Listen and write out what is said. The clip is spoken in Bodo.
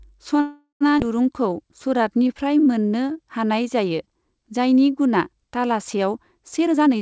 सनानि दुरुंखौ सूरातनिफ्राय मोननो हानाय जायो, जायनि गुना तालासेआव सेरोजा